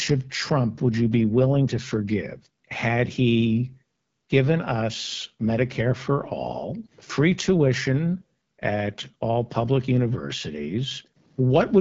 of Trump would you be willing to forgive had he given us Medicare for all, free tuition at all public universities? What